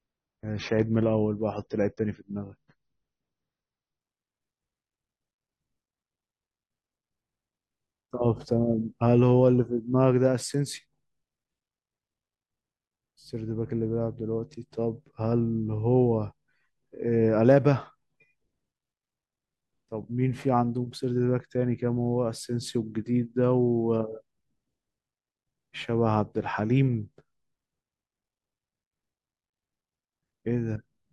ماشي عيد من الاول بقى حط لعيب تاني في دماغك طب تمام هل هو اللي في دماغك ده اسينسيو السيرد باك اللي بيلعب دلوقتي طب هل هو آه ألابا طب مين في عندهم سيرد باك تاني كام هو اسينسيو الجديد ده وشبه عبد الحليم ايه ده